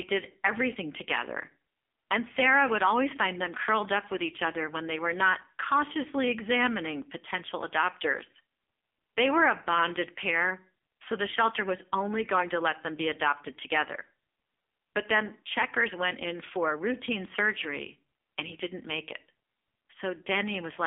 did everything together. And Sarah would always find them curled up with each other when they were not cautiously examining potential adopters. They were a bonded pair, so the shelter was only going to let them be adopted together. But then Checkers went in for routine surgery and he didn't make it. So Denny was